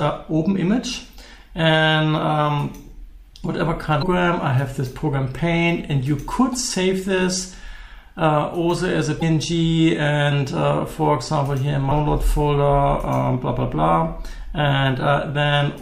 uh, open image and um, whatever kind program. I have this program Paint, and you could save this uh, also as a PNG and uh, for example here in my download folder, um, blah, blah, blah. And then